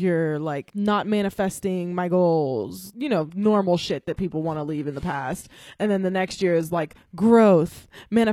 like not manifesting my goals you know normal shit that people want to leave in the past and then the next year is like growth